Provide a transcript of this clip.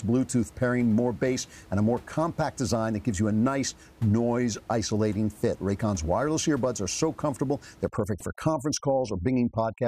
Bluetooth pairing, more bass, and a more compact design that gives you a nice noise isolating fit. Raycon's wireless earbuds are so comfortable, they're perfect for conference calls or binging podcasts.